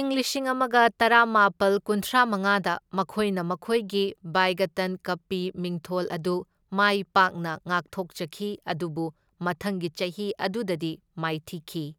ꯂꯤꯁꯤꯡ ꯑꯃꯒ ꯇꯔꯥꯃꯥꯄꯜ ꯀꯨꯟꯊ꯭ꯔꯥ ꯃꯉꯥꯗ ꯃꯈꯣꯏꯅ ꯃꯈꯣꯏꯒꯤ ꯕꯤꯏꯒꯇꯟ ꯀꯞꯀꯤ ꯃꯤꯡꯊꯣꯜ ꯑꯗꯨ ꯃꯥꯏ ꯄꯥꯛꯅ ꯉꯥꯛꯊꯣꯛꯆꯈꯤ, ꯑꯗꯨꯕꯨ ꯃꯊꯪꯒꯤ ꯆꯍꯤ ꯑꯗꯨꯗꯗꯤ ꯃꯥꯏꯊꯤꯈꯤ꯫